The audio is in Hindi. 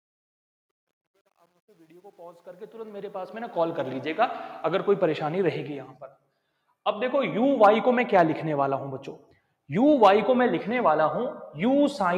दिक्कत तो क्लियर कर लीजिएगा आप मुझसे वीडियो को पॉज करके तुरंत मेरे पास में ना कॉल कर लीजिएगा अगर कोई परेशानी रहेगी यहां पर अब देखो यू वाई को मैं क्या लिखने वाला हूं बच्चों यू वाई को मैं लिखने वाला हूं यू साइन